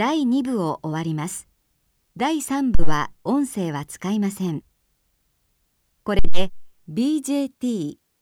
第2部を終わります。第3部は音声は使いません。これで BJT